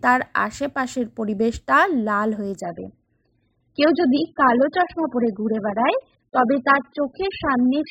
তার আশেপাশের পরিবেশটা লাল হয়ে যাবে কেউ যদি কালো চশমা পরে ঘুরে বেড়ায় তবে তার চোখের সামনে